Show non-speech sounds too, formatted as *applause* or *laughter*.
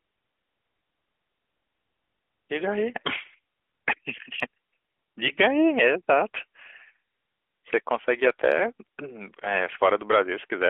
Diga aí, diga aí, é, exato. Você consegue ir até *clears throat* hum, é, fora do Brasil, se quiser,